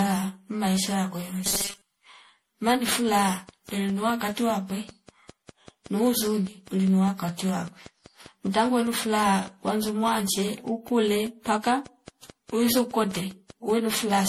furaha mmaisha yakwe yonsi madi fulaha inenewa kati wakwe nuzuuni ulinwa kati wakwe ntangu welu fulaha wanzu mwanje ukule paka uzu kote welu fulaha